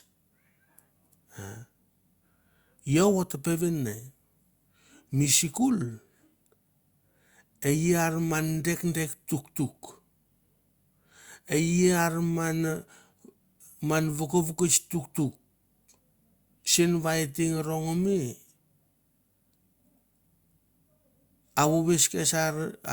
A iau ot ta peven ne mi sikul ari an man dekdek tuktuk, ari e ian man vokovokoits tuktuk. Sen va e teng rongme avuves ke sar,